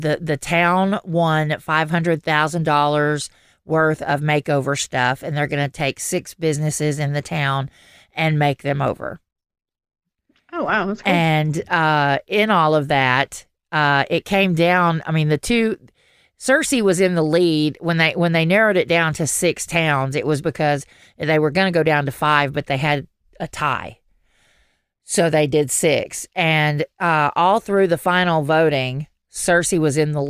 the the town won five hundred thousand dollars worth of makeover stuff, and they're going to take six businesses in the town and make them over. Oh wow! Cool. And uh, in all of that, uh, it came down. I mean, the two Searcy was in the lead when they when they narrowed it down to six towns. It was because they were going to go down to five, but they had a tie, so they did six. And uh, all through the final voting, Searcy was in the